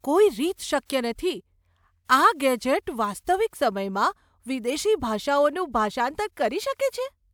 કોઈ રીત શક્ય નથી! આ ગેજેટ વાસ્તવિક સમયમાં વિદેશી ભાષાઓનું ભાષાંતર કરી શકે છે?